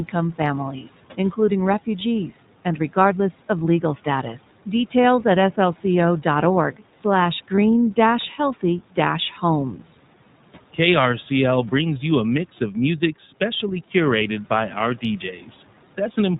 income families, including refugees and regardless of legal status. Details at slco.org slash green dash healthy dash homes. KRCL brings you a mix of music specially curated by our DJs. That's an